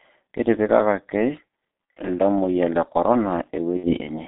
Ketipikaki iltamuoyia le Corona ewueji enye